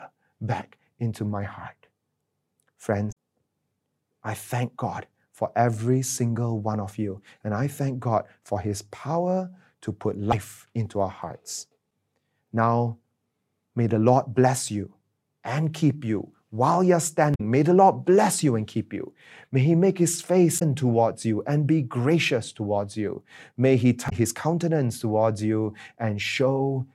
back into my heart. Friends, I thank God for every single one of you, and I thank God for His power to put life into our hearts. Now, may the Lord bless you and keep you while you're standing, may the Lord bless you and keep you. May He make His face turn towards you and be gracious towards you. May He His countenance towards you and show